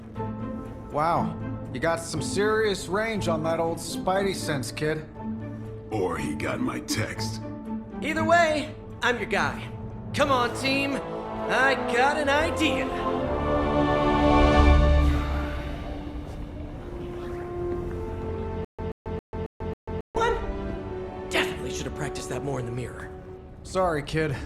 Wow. You got some serious range on that old Spidey sense, kid. Or he got my text. Either way, I'm your guy. Come on, team. I got an idea. Anyone? Definitely should have practiced that more in the mirror. Sorry, kid.